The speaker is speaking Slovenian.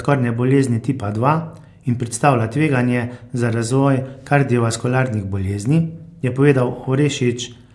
sladkorne bolezni tipa dva in predstavlja tveganje za razvoj kardiovaskularnih bolezni, je povedal Orešič,